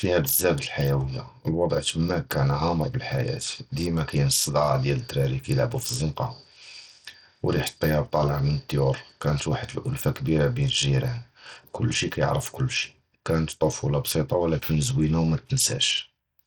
פִיהָ בְּזַבַּא דִיָּאל אֶל-חַיּוּיָה, וְאֶל-וְדַע עָמָּאק כַּן עָאַמְר בְּאֶל-חַיָּاة. דִימָא כַיֵּין אֶל-צַדָּעַא דִיָּאל אֶל-דֻּרָארִי כַּיַּלְעָבוּ פִי אֶל-זַּנְקָּה, וְרִיחַא דִיָּאל אֶל-טִּיַאבּ טָּאלְע מִן אֶל-דִּיוּר. כַּנָּת וְחַדּ אֶל-אָלְפָה קְבִּירָה בֵּין אֶל-גִּ'ירָאן, כֻּלְּשִי כַּיַּעְרַף כֻּלְּשִי, כַּנָּת טִּפְוּלָה בְּסַאטָה וְלָאכִין זְווִינָה וְמַתְתִּנְּסָאש.